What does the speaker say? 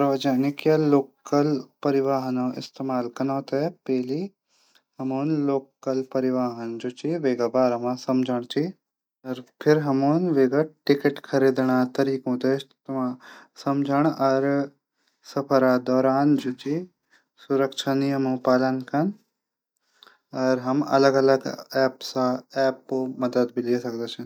सार्वजनिक लोकल परिवहन इस्तेमाल कनू थै पैली हमन लोकल परिवहन जू पैली वेक बारा मा समझण च फिर हमन वेक टिकट खरीदण च सफर दौरान सुरक्षा नियमों पालन कन। हम अलग अलग एपो मदद भी ले सकदा छन।